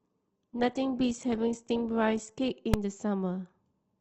nothing beats having steamed Rice Cake in the summer